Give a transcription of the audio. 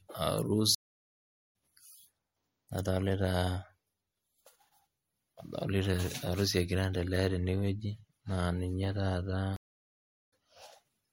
arusi, adolita arusi egira aendelea tenewueji naa ninye taata